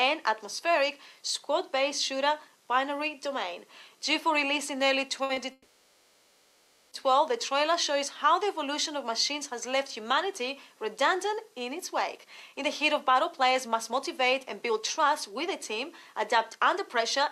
and atmospheric squad-based shooter Binary Domain. Due for release in early 2012, the trailer shows how the evolution of machines has left humanity redundant in its wake. In the heat of battle, players must motivate and build trust with a team, adapt under pressure,